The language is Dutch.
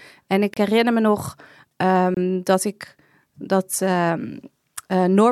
En ik herinner me nog ehm, dat ik dat ehm, Norbert